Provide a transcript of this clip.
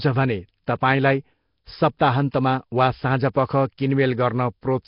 भने तपाईँलाई सप्ताहन्तमा वा साँझपख किनमेल गर्न